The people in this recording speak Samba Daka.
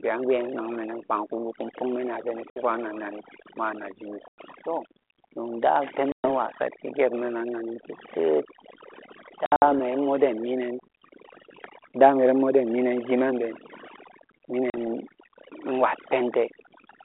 bamberambe iku poogmemo abeni póógan nanni manasu toh nonda penanna sarki gerumen nanni sarki geromji ded damen moden minen moden minan jimenben minan pwat pente